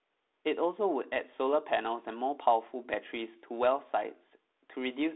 it also would add solar panels and more powerful batteries to well sites to reduce